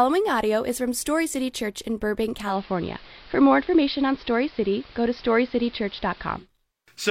following audio is from Story City Church in Burbank, California. For more information on Story City, go to storycitychurch.com.